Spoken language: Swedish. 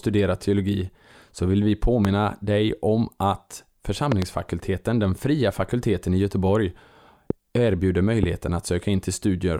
studera teologi så vill vi påminna dig om att Församlingsfakulteten, den fria fakulteten i Göteborg, erbjuder möjligheten att söka in till studier